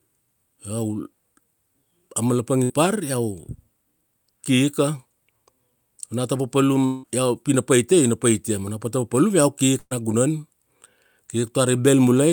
Amalapang ipar, iau kika, ona tapapalum iau pina paitia io ina paitia, ma ona pata papalum iau kika nagunan, kika tuktar ibel mulai